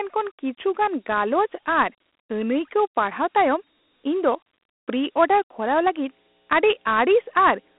ᱴᱷᱮᱱ ᱠᱷᱚᱱ ᱠᱤᱪᱷᱩᱜᱟᱱ ᱜᱟᱞᱚᱪ ᱟᱨ ᱟᱹᱱᱟᱹᱭᱠᱟᱹᱣ ᱯᱟᱲᱦᱟᱣ ᱛᱟᱭᱚᱢ ᱤᱧ ᱫᱚ ᱯᱨᱤᱼᱚᱰᱟᱨ ᱠᱚᱨᱟᱣ ᱞᱟᱹᱜᱤᱫ ᱟᱹᱰᱤ ᱟᱹᱲᱤᱥ ᱟᱨ